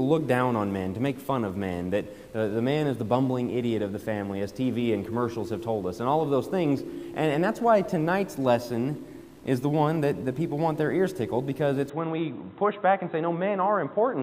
look down on men, to make fun of men, that the, the man is the bumbling idiot of the family, as TV and commercials have told us, and all of those things. And, and that's why tonight's lesson is the one that the people want their ears tickled, because it's when we push back and say, no, men are important,